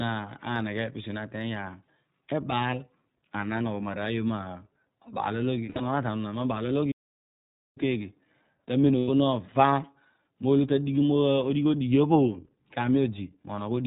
ma negae, pesi obho nateny ebaal and na nogbo pou jerovy mebaalologhi na nogho na rami me baalologhi keghe tu men obho nova mouy olo tudighi modigh odighi opo bho kami bde mo